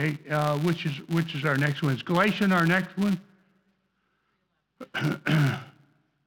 uh, which is which is our next one? Is Galatians our next one?